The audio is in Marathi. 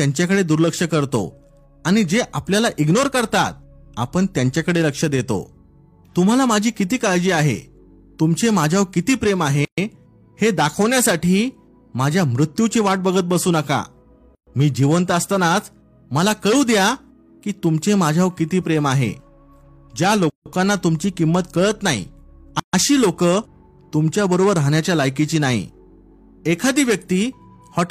त्यांच्याकडे दुर्लक्ष करतो आणि जे आपल्याला इग्नोर करतात आपण त्यांच्याकडे लक्ष देतो तुम्हाला माझी किती काळजी आहे तुमचे माझ्यावर किती प्रेम आहे हे दाखवण्यासाठी माझ्या मृत्यूची वाट बघत बसू नका मी जिवंत असतानाच मला कळू द्या की तुमचे माझ्यावर किती प्रेम आहे ज्या लोकांना तुमची किंमत कळत नाही अशी लोक तुमच्याबरोबर राहण्याच्या लायकीची नाही एखादी व्यक्ती